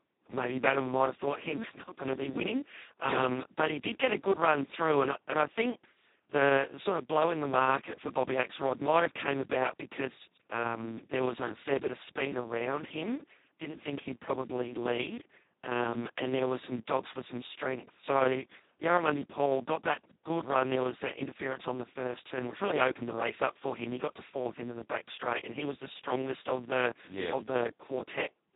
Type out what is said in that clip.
maybe Vadim might have thought he was not going to be winning. Um, yeah. But he did get a good run through, and I, and I think the sort of blow in the market for Bobby Axelrod might have came about because um, there was a fair bit of speed around him. Didn't think he'd probably lead, um, and there was some dogs with some strength. So. Yarramundi Paul got that good run. There was that interference on the first turn, which really opened the race up for him. He got to fourth into the back straight, and he was the strongest of the yeah. of the quartet